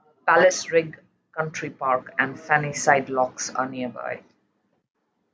Palacerigg Country Park and Fannyside Lochs are nearby.